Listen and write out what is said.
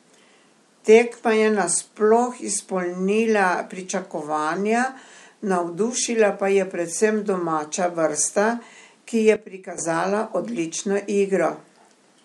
Tekma je nasploh izpolnila pričakovanja, navdušila pa je predvsem domača vrsta, ki je prikazala odlično igro.